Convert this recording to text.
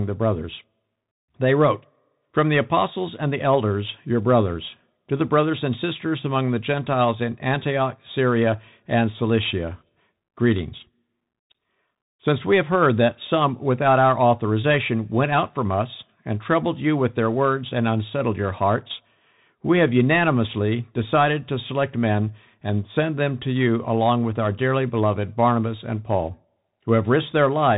the brothers. They wrote, From the apostles and the elders, your brothers, to the brothers and sisters among the Gentiles in Antioch, Syria, and Cilicia, greetings. Since we have heard that some without our authorization went out from us and troubled you with their words and unsettled your hearts, we have unanimously decided to select men and send them to you along with our dearly beloved Barnabas and Paul, who have risked their lives